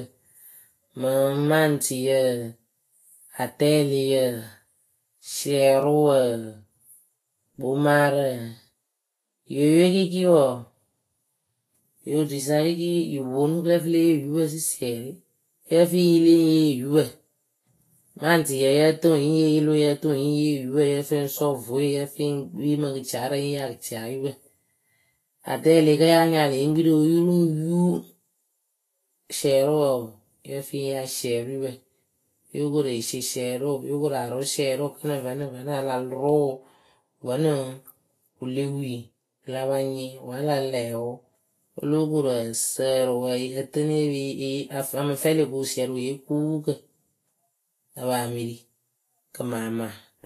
mɨŋ maŋtɩyǝǝǝ, atɛɛlɩyǝǝ, siɛɛrʊwǝǝ, gbomarǝǝ, yɨ o yɨwe kɩɩkɩ wɔɔ yɨ otuisa kɩɩkɩ yɨ ponu kɨ lǝ fɨ le yee oyupǝ sɨsiɛrɩ, yǝ́ǝ fɨɩ yɨ le ŋ yee oyupǝ. Maŋtɩyǝ yǝ́ǝ tɨɨ ŋwɨ yɨ ŋ yee yɩlɩʊ yǝ́ǝ tɨɨ ŋwʊ yɨ ŋ yee yupǝ yǝ́ǝ fɨ yɨ ŋ sɔɔ vue, yǝ́ǝ fɨ yɨ ŋ kpii mɨ gɩcaarǝ yɨ ŋ yee akɩcaayupǝ Atɛɛlɩ kǝ́ yáa nyaalɨ yɨ ŋ kpii rɨ oyu ru ŋ yu, Siɛɛrʊwǝ wɔɔ, yǝ́ǝ fɨ yɨ ŋ yee asiɛɛrʊyupǝ Yóo koru esie siɛɛrʊʊ, yóo koru arʊʊ siɛɛrʊʊ la rʊʊ vǝ́nɨŋ wɨ le wi. wɨ la pa nyɩŋ wǝ́ a la lɛɛ wʊ, o lóo koru ǝsǝǝrɨ wʊ yɩ lǝ tɨnɨ e pe e a mɨ fɛlɩ kɨ wɨ siɛɛrɩ wɨ yee kɨpupukǝ. A paa mɨ ri kɨmaama